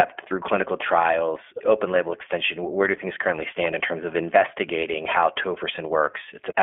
through clinical trials, open label extension. Where do things currently stand in terms of investigating how tofersen works, its